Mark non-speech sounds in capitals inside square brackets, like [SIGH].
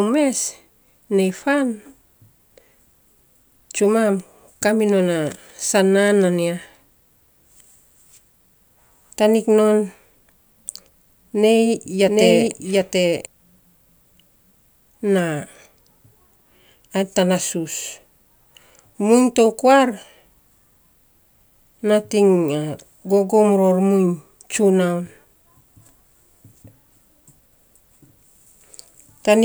mes nei fan tsumam, kaminon na sanaan nan ya. Tanik non nei, ya te naa an tana sus, muiny tou kuar nating gogom ror muiny tsunaun. [NOISE] tanik